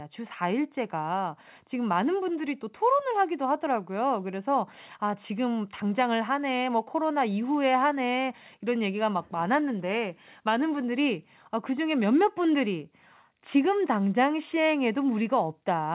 주 4일째가 지금 많은 분들이 또 토론을 하기도 하더라고요. 그래서 아, 지금 당장을 하네, 뭐 코로나 이후에 하네, 이런 얘기가 막 많았는데 많은 분들이 아, 그 중에 몇몇 분들이 지금 당장 시행에도 무리가 없다.